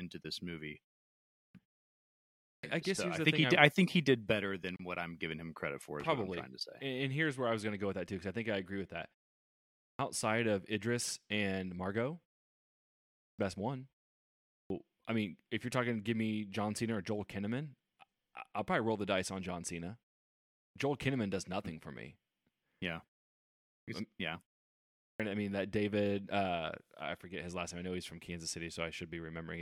into this movie, Um, I, guess so I think he did, I, think he did better than what I'm giving him credit for. Probably. trying to say. And here's where I was going to go with that too, because I think I agree with that. outside of Idris and Margot, best one. So I mean, if you're talking, give me John Cena or Joel Kinnaman, I'll probably roll the dice on John Cena. Joel Kinnaman does nothing for me. Yeah. guess, yeah. trying to. I mean, that David. Uh, I forget his last name. I know he's from Kansas City, so I should be remembering